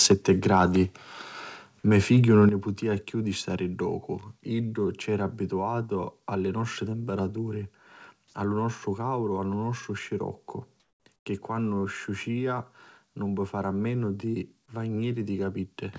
diciassetti gradi. Me figghiu nun ni putia chiù di stari ddocu, iddu ch'era abituatu a li nostri timpirtauri, a lu nostru cauru, a lu nostru sciroccu chi quannu sciuscia nun poi fari a menu di vagnariti li capiddi.